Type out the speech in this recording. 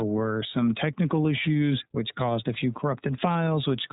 were some technical issues, which caused a few corrupted files, which